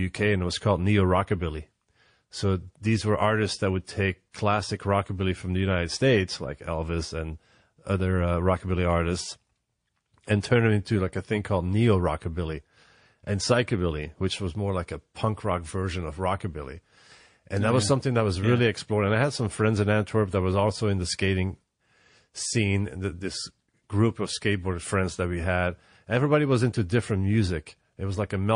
UK, and it was called neo rockabilly. So these were artists that would take classic rockabilly from the United States, like Elvis and other uh, rockabilly artists, and turn it into like a thing called neo rockabilly, and psychobilly, which was more like a punk rock version of rockabilly. And that yeah. was something that was really yeah. explored. And I had some friends in Antwerp that was also in the skating scene, the, this group of skateboard friends that we had. Everybody was into different music. It was like a